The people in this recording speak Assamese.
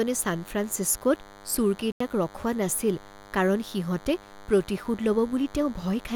ছান ফ্ৰাঞ্চিস্কোত চোৰকেইটাক ৰখোৱা নাছিল কাৰণ সিহঁতে প্ৰতিশোধ ল'ব বুলি তেওঁ ভয়